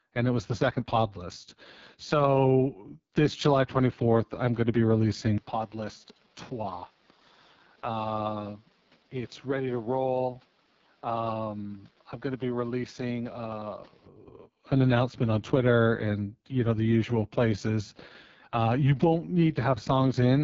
and it was the second pod list. So this July 24th, I'm going to be releasing pod list trois. Uh, it's ready to roll. Um, I'm going to be releasing uh, an announcement on Twitter and you know the usual places uh, you won't need to have songs in